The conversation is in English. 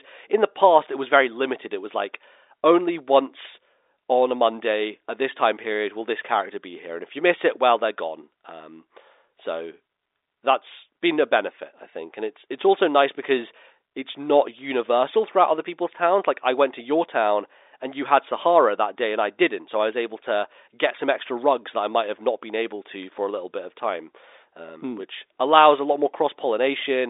in the past it was very limited. It was like only once on a Monday at this time period will this character be here? And if you miss it, well, they're gone. Um, so that's been a benefit, I think, and it's it's also nice because it's not universal throughout other people's towns. Like I went to your town and you had Sahara that day and I didn't, so I was able to get some extra rugs that I might have not been able to for a little bit of time, um, mm. which allows a lot more cross pollination